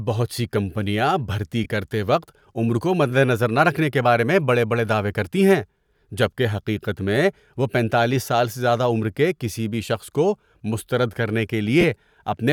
بہت سی کمپنیاں بھرتی کرتے وقت عمر کو مد نظر نہ رکھنے کے بارے میں بڑے بڑے دعوے کرتی ہیں جبکہ حقیقت میں، وہ پینتالیس سال سے زیادہ عمر کے کسی بھی شخص کو مسترد کرنے کے لیے اپنے